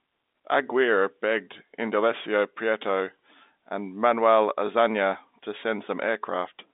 Aguirre begged Indalecio Prieto and Manuel Azaña to send some aircraft.